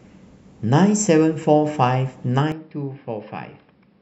nine seven four five nine two four five